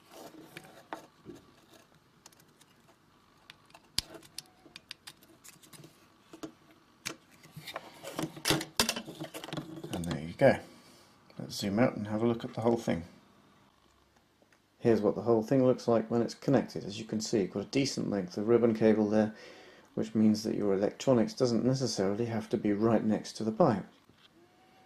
And there you go. Let's zoom out and have a look at the whole thing. Here's what the whole thing looks like when it's connected. As you can see, got a decent length of ribbon cable there which means that your electronics doesn't necessarily have to be right next to the pipe.